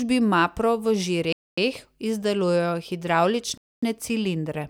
Mapro v Žireh izdelujejo hidravlične cilindre.